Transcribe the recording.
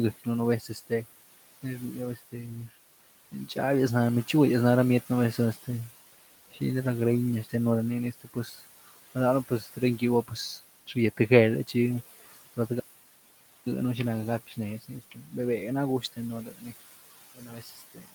gëckynu nu vez este rni raba este nxabyas na, mechudyas ná ra bmietynú vez’ah este xini la, rá greñas xtenu, ranii ni este pues, danuun pues rá ngý’w ah pues rye th géele tchi ratgáa rgwy nú xina gack xnez ny, este véh-véh ná gust xtennu ruba nes nú ves etse